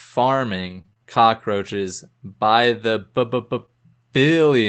farming cockroaches by the b- b- b- billions.